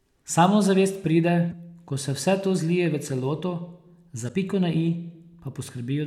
Samozavest pride, ko se vse to zlije v celoto, piko na i pa poskrbijo